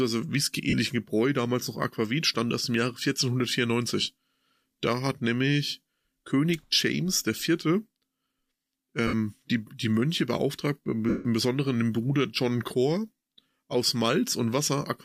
Whisky-ähnlichen Gebräu, damals noch Aquavit, stammt aus dem Jahre 1494. Da hat nämlich König James IV ähm, die, die Mönche beauftragt, im Besonderen den Bruder John Core, aus Malz und Wasser